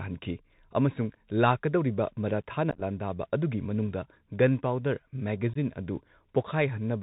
ꯌꯥꯍꯟꯈꯤ ꯑꯃꯁꯨꯡ ꯂꯥꯛꯀꯗꯧꯔꯤꯕ ꯃꯔꯥꯊꯥꯅ ꯂꯥꯟꯗꯥꯕ ꯑꯗꯨꯒꯤ ꯃꯅꯨꯡꯗ ꯒꯟꯄꯥꯎꯗꯔ ꯃꯦꯒꯥꯖꯤꯟ ꯑꯗꯨ ꯄꯣꯈꯥꯢꯍꯟꯅꯕ